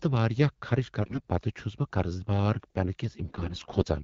ریتہٕ واریاہ خرٕچ کرنہٕ پتہٕ چھس بہٕ قرضہ بار پینہ کس امکانس کھوژان۔